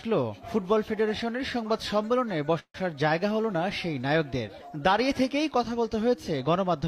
আসলো ফুটবল ফেডারেশনের সংবাদ সম্মেলনে বসার জায়গা হলো না সেই নায়কদের দাঁড়িয়ে থেকেই কথা বলতে হয়েছে গণমাধ্যমের